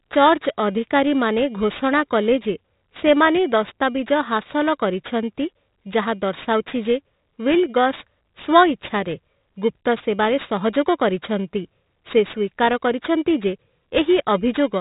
church ଅଧିକାରୀମାନେ ଘୋଷଣା କଲେ ଯେ ସେମାନେ ଦସ୍ତାବିଜ ହାସଲ କରିଛନ୍ତି ଯାହା ଦର୍ଶାଉଛି ଯେ ୱିଲଗସ୍ ସ୍ୱଇଚ୍ଛାରେ ଗୁପ୍ତ ସେବାରେ ସହଯୋଗ କରିଛନ୍ତି, ସେ ସ୍ୱୀକାର କରିଛନ୍ତି ଯେ ଏହି ଅଭିଯୋଗ